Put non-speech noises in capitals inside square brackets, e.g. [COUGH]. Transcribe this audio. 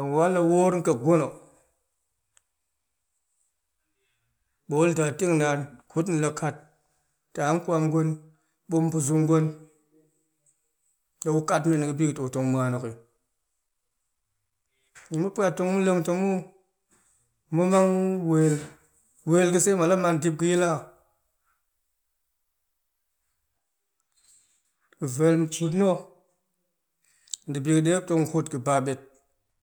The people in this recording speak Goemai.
Hen wal a woor ƙa̱a̱t gwen na̱ ɓool nda teng naan kut na̱ la kat ta nkwam gwen ɓa̱m pa̱zung gwen de gu kat men ga̱bi ga̱ to tong muan na̱yi tong ma̱ pa̱t tong ma̱ ma̱ mang wel, wel ga̱ sai ma̱p la man dip g̱a̱yila. [NOISE] ga̱vel kut na̱ debi dema̱p tong kut ga̱ba ɓet